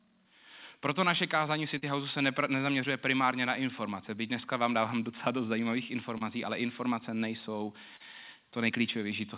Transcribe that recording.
Proto naše kázání v City Houseu se nepr- nezaměřuje primárně na informace. Byť dneska vám dávám docela dost zajímavých informací, ale informace nejsou to nejklíčovější, co